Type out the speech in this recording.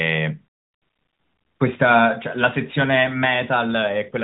e Questa, cioè, la sezione metal è quella